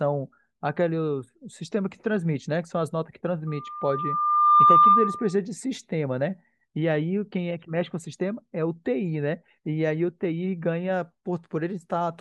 são aquele o sistema que transmite, né? Que são as notas que transmite, que pode. Então, tudo eles precisa de sistema, né? E aí, quem é que mexe com o sistema é o TI, né? E aí, o TI ganha por, por ele estar